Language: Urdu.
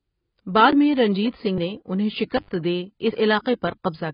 بعد میں رنجیت سنگھ نے انہیں شکست دے اس علاقے پر قبضہ